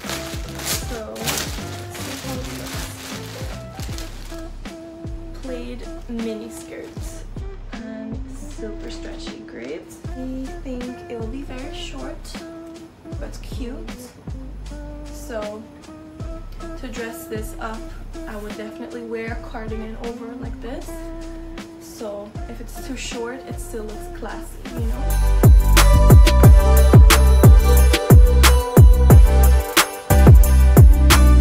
I think it will be very short, but cute. So to dress this up, I would definitely wear a cardigan over like this. So if it's too short, it still looks classy, you know?